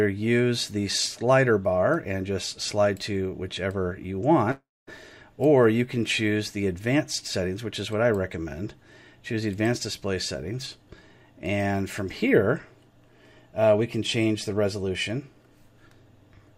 use the slider bar and just slide to whichever you want, or you can choose the advanced settings, which is what I recommend. Choose the advanced display settings. And from here, uh, we can change the resolution